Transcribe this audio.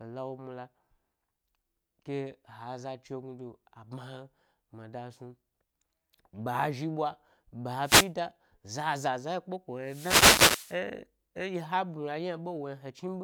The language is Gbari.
he lawo mula, ke ha aza che gnudoo a bma he gbmada snu, ɓa zhi bwa ba ha pyi da, za za za he kpela he dna eh-eh dye ha mula ɗye hna ɓe wo kpe he chnibe